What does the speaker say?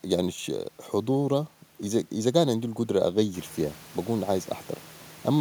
يعني حضورا إذا كأن عندي القدرة اغير فيها بكون عايز أحضر اما